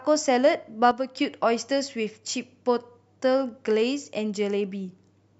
Taco Salad Barbecued Oysters with Chipotle Glaze and Jalebi